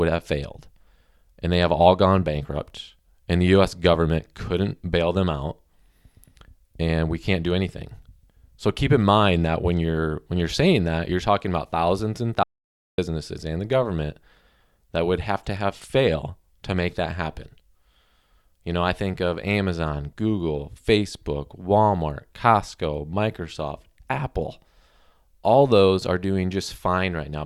have failed, and they have all gone bankrupt, and the U.S. government couldn't bail them out, and we can't do anything. So keep in mind that when you're when you're saying that, you're talking about thousands and businesses and the government that would have to have fail to make that happen. You know, I think of Amazon, Google, Facebook, Walmart, Costco, Microsoft, Apple all those are doing just fine right now